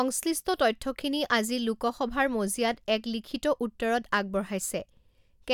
সংশ্লিষ্ট তথ্যখিনি আজি লোকসবাৰ মঁজিয়াত এক লিখিত উত্তৰত আগবঢ়াইছে